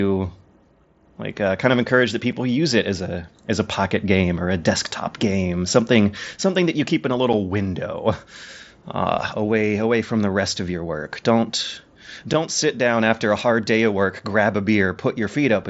to like uh, kind of encourage that people use it as a as a pocket game or a desktop game, something something that you keep in a little window uh, away away from the rest of your work. Don't don't sit down after a hard day of work, grab a beer, put your feet up,